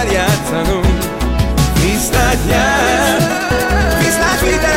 játszanunk Viszlát nyár Viszlát végtelen